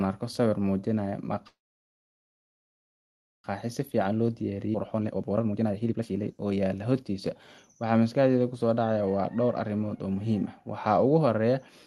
arko sawir muujinaya maqaaxi si fiican loo diyaariyay, qurxoon leh iyo boorar muujinaya hilib la shiilay oo yaalla hortiisa, waxa maskaxdayda ku soo dhacaya dhowr arrimood oo muhiim ah. Waxa ugu horreeya